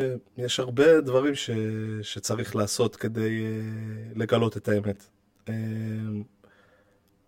יש הרבה דברים ש, שצריך לעשות כדי לגלות את האמת.